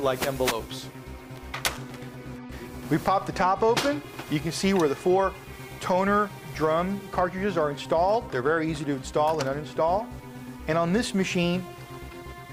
like envelopes. We pop the top open. You can see where the four toner drum cartridges are installed. They're very easy to install and uninstall. And on this machine,